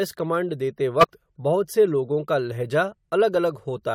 command देते वक़्त, बहुत से लोगों का लहजा, अलग-अलग होता